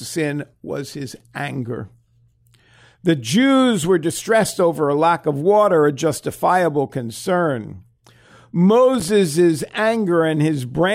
sin was his anger. The Jews were distressed over a lack of water, a justifiable concern. Moses' anger and his